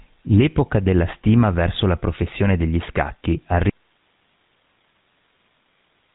L'epoca della stima verso la professione degli scacchi arrivò